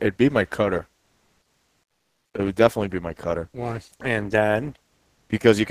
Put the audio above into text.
it'd be my cutter. It would definitely be my cutter Why? And Dad, because you